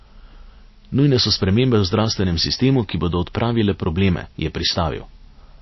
Nujne so spremembe v zdravstvenem sistemu, ki bodo odpravile probleme, je pristavil.